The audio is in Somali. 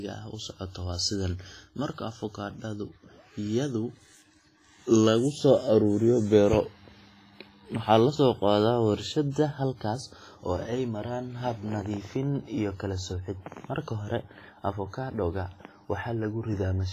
ah u socoto waa sidan: Marka avocado yada laga soo ururiyo beero, waxaa loo soo qaadaa warshadda halkaas oo ay maraan hab nadiifin iyo kala soocid. Marka hore, avocado ga waxaa lagu ridaa